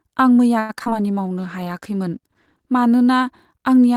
आं मैया खामानि मावनो हायाखैमोन, मानोना आंनि